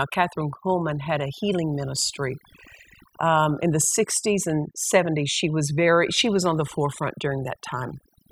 Kathryn Kuhlman had a healing ministry. Um, in the 60s and 70s, she was very, she was on the forefront during that time.